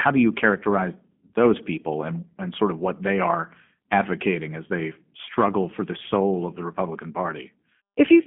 how do you characterize those people and, and sort of what they are advocating as they struggle for the soul of the Republican Party? if you